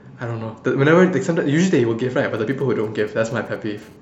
I don't know the whenever like sometimes usually they will give right but the people who don't give that's my pet peeve